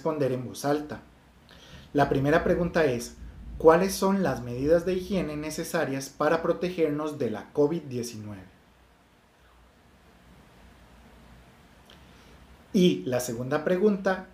responder en voz alta. La primera pregunta es, cuáles son las medidas de higiene necesarias para protegernos de la COVID-19. Y la segunda pregunta,